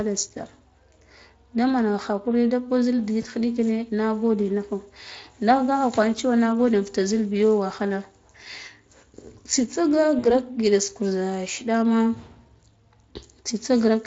khaneta ka daman hakuri da ɓu zil digit khiɗikine nagode niko nagaha kwar cewa nagode fito zil biyo wakhi la tsitsa ga giɗata kur za shila ma tsitsa raka